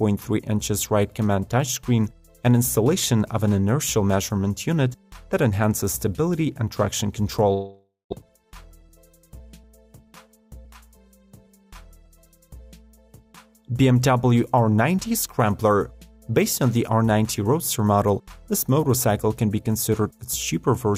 4.3 inches ride command touchscreen, and installation of an inertial measurement unit that enhances stability and traction control. BMW R nineT Scrambler Based on the R nineT Roadster model, this motorcycle can be considered its cheaper version